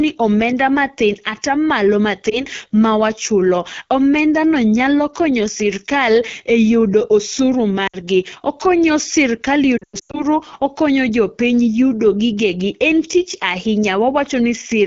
omenda matin, atamalo mathin mawachulo. Omendani nyalo konyo sirkal e yudo osuru margi. Okonyo sirkal yudo sirkal, okonyo jopiny yudo gigegi, en tich ahinya, wawachoni